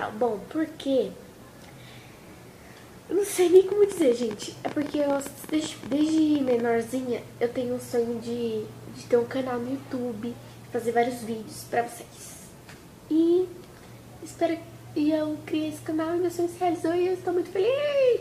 Bom, porque... Eu não sei nem como dizer, gente. É porque eu, desde, desde menorzinha, eu tenho um sonho de, de ter um canal no YouTube, fazer vários vídeos pra vocês. E espero que e eu é criei esse canal, ainda sonho se realizou e eu estou muito feliz!